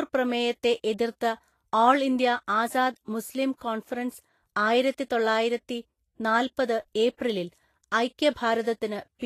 പ്രമേയത്തെ എതിർത്ത All India Azad Muslim Conference ആയിരത്തിതൊള്ളായിരത്തിനാല്‍പത് ഏപ്രിലിൽ ഐക്യഭാരതത്തിന്